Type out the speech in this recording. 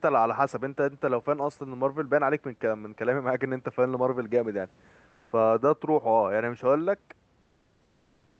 على حسب انت انت لو فان اصلا لمارفل باين عليك من كلام من كلامي معاك ان انت فان لمارفل جامد يعني فده تروح اه يعني مش هقول لك